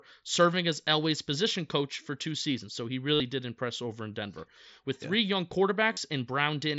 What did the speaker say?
serving as Elway's position coach for two seasons. So he really did impress over in Denver. With three yeah. young quarterbacks in Brown, Danny